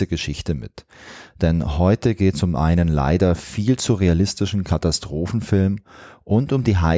Geschichte mit. Denn heute geht es um einen leider viel zu realistischen Katastrophenfilm und um die heiße